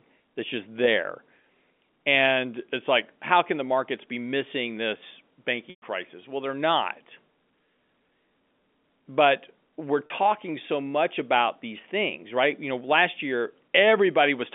that's just there. And it's like, how can the markets be missing this banking crisis? Well, they're not. But we're talking so much about these things, right? You know, last year, everybody was